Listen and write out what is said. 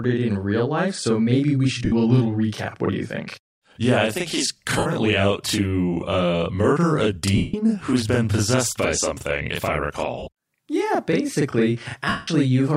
in real life, so maybe we should do a little recap. What do you think? Yeah, I think he's currently out to uh, murder a dean who's been possessed by something, if I recall. Yeah, basically. Actually, you've